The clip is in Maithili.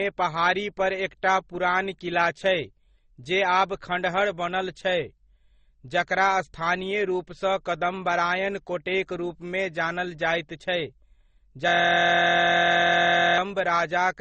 पहाड़ी पर एकटा पुरान किला छै, जे आब खँड़हर बनल छै, जकरा स्थानीय रूपसँ कदम्बारायण कोटेक रूपमे जानल जाइत छै, कदम्ब राजाक